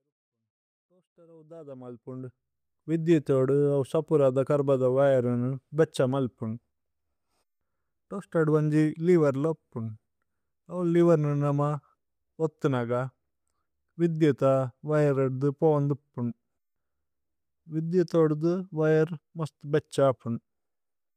ഉപ്പുന് തോഅസ്തേര് ഔ। ദദ മല്പുന്ദ്। വിധ്യു ഥോദു ഔ സപുരദ। കര്ബദ വയരനു ബേഛ മല്പുന് തോഅസ്തേര്ദു। വന്ജി ലിവേര്ല ഉപ്പുന് ഔ ലിവേര്നു നമ। ഓത്ഥുനഗ വിധ്യു ഥോദു വയര്। അദ്ദു പോവന്ധുപ്പുന് വിധ്യു ഥോദു। വയര് മസ്ത് ബേഛ അപ്പുന്